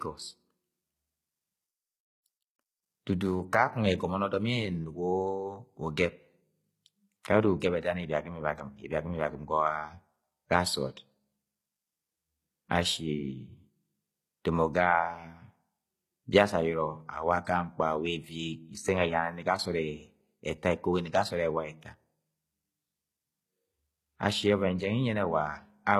Lagos, dudn kakọnh egọmọ ni ọdọm yẹ nnugo ga ugep gayẹodo ugẹp edani ibiagɨm- ibiagɨm ga sọọd, ashi domo ga biasẹ ayọrọ awa Akamkpa awa evik ise nwẹ ẹyana nini ga sọọd ẹta ekogi nini ga sood ewa ẹta ashi ọvẹn jẹng ye iyẹnẹ wa